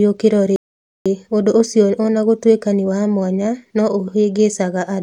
ũriũkio-rĩ, ũndũ ũcio ona gũtuĩka nĩ wa mwanya, no ũhĩngĩcaga